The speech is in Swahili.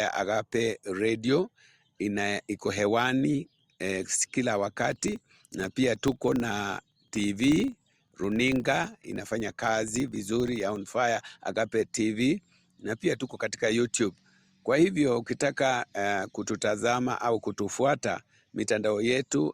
Agape Radio ina iko hewani eh, kila wakati na pia tuko na TV runinga inafanya kazi vizuri ya On Fire Agape TV na pia tuko katika YouTube. Kwa hivyo ukitaka uh, kututazama au kutufuata, mitandao yetu